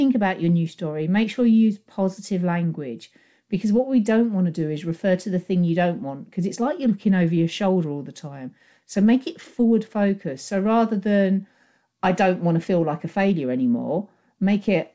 think about your new story, make sure you use positive language because what we don't want to do is refer to the thing you don't want because it's like you're looking over your shoulder all the time. So make it forward focused. So rather than I don't want to feel like a failure anymore. Make it,